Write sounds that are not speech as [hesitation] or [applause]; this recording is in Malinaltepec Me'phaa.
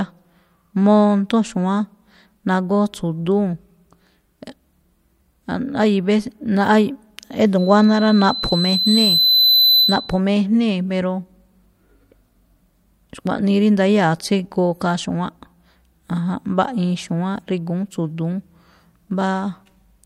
montóon xu̱wa̱án nagóó tsu̱dúu̱n. [hesitation] hay veces- hay édo̱ nguáná rá naꞌpho̱mejnée̱, naꞌpho̱mejnée̱ pero, xkuaꞌnii rí ndayáa tsígoo khaa xu̱wa̱ánꞌ, janjánꞌ, mbaꞌiin xu̱wa̱án rigu̱ún tsu̱du̱ún, mbáá